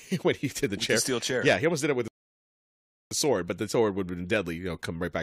when he did the chair, the steel chair. Yeah, he almost did it with a sword, but the sword would have been deadly. You know, come right back